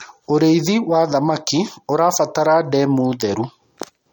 ũrĩithi wa thamakĩ ũrabatara ndemu theru